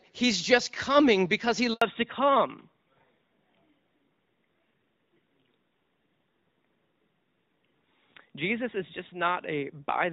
he's just coming because he loves to come. Jesus is just not a by